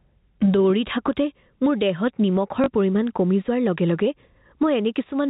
দৌৰি থাকোঁতে মোৰ দেহত নিমখৰ পৰিমাণ কমি যোৱাৰ লগে লগে মই এনে কিছুমান